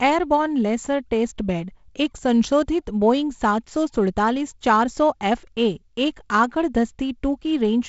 airborne laser testbed, એક સંશોધિત Boeing સાતસો સુડતાલીસ ચારસો એફ એ એક આગળ ધસતી ટૂંકી રેંજની